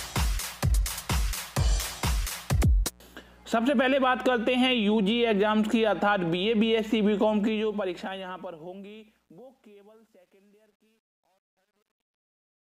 सबसे पहले बात करते हैं यूजी एग्जाम्स की अर्थात बीए बीएससी बीकॉम की जो परीक्षाएं यहाँ पर होंगी वो केवल सेकेंड ईयर की और थर्ड ईयर की परीक्षाएं